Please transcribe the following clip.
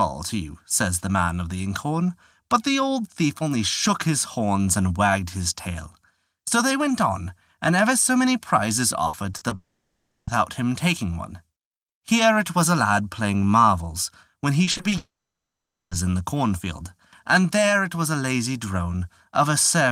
to you, says the man of the inkhorn. But the old thief only shook his horns and wagged his tail. So they went on, and ever so many prizes offered to the without him taking one. Here it was a lad playing marvels, when he should be in the cornfield, and there it was a lazy drone of a servant